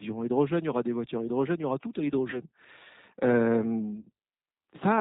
avion à hydrogène, il y aura des voitures à hydrogène, il y aura tout à l'hydrogène. Euh, ça,